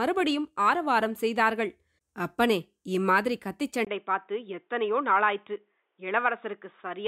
மறுபடியும் ஆரவாரம் செய்தார்கள் அப்பனே இம்மாதிரி கத்திச் சண்டை பார்த்து எத்தனையோ நாளாயிற்று இளவரசருக்கு சரியான